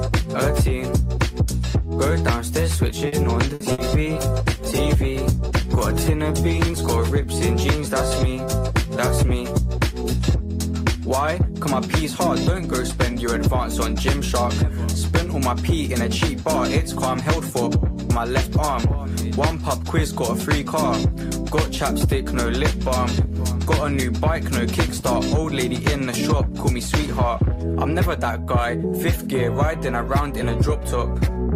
a teen. Go downstairs switching on the TV, TV. Got a tin of beans, got rips in jeans, that's me, that's me. Why? Come my pee's hard, don't go spend your advance on Gymshark. Spent all my pee in a cheap bar, it's calm, held for my left arm. One pub quiz, got a free car. Got chapstick, no lip balm. Got a new bike, no kickstart. Old lady in the shop, call me sweetheart. I'm never that guy, fifth gear riding around in a drop top.